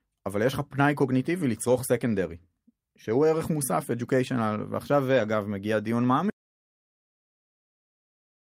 אבל יש לך פנאי קוגניטיבי לצרוך סקנדרי, שהוא ערך מוסף אדיוקיישנל ועכשיו אגב מגיע דיון מעמיק, אודיובוק,